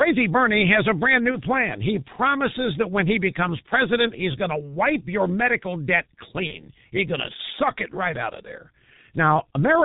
Crazy Bernie has a brand new plan. He promises that when he becomes president, he's going to wipe your medical debt clean. He's going to suck it right out of there. Now, Americans